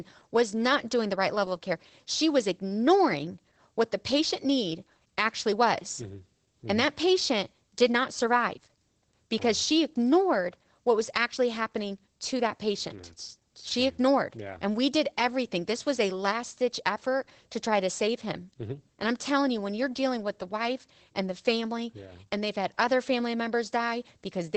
was not doing the right level of care. She was ignoring what the patient need actually was. Mm-hmm. Mm-hmm. And that patient did not survive because she ignored what was actually happening to that patient. she ignored. Yeah. And we did everything. This was a last ditch effort to try to save him. Mm-hmm. And I'm telling you, when you're dealing with the wife and the family, yeah. and they've had other family members die because they